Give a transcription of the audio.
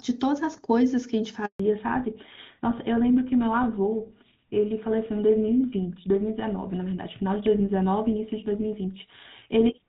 de todas as coisas que a gente fazia, sabe? Nossa, eu lembro que meu avô, ele faleceu em 2020, 2019, na verdade, final de 2019, início de 2020. Ele, tipo